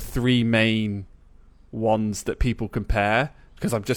three main ones that people compare because I'm just